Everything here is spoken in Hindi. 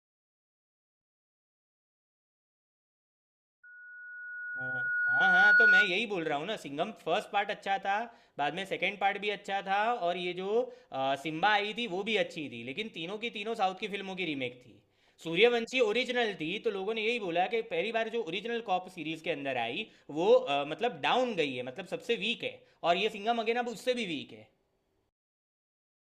हाँ हाँ हाँ, तो मैं यही बोल रहा हूँ ना सिंघम फर्स्ट पार्ट अच्छा था बाद में सेकंड पार्ट भी अच्छा था और ये जो अ, सिम्बा आई थी वो भी अच्छी थी लेकिन तीनों की तीनों साउथ की फिल्मों की रीमेक थी सूर्यवंशी ओरिजिनल थी तो लोगों ने यही बोला कि पहली बार जो ओरिजिनल कॉप सीरीज के अंदर आई वो अ, मतलब डाउन गई है मतलब सबसे वीक है और ये सिंघम अगेन अब उससे भी वीक है